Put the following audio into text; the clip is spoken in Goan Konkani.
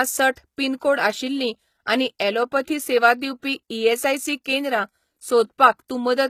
पांसठ पिनकोड आशिल्लीं आनी ॲलोपथी सेवा दिवपी ईएसआयसी केंद्रां सोदपाक तूं मदत